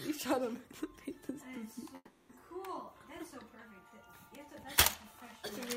he shot him. that's so cool. That's so perfect. you have to, that's professional.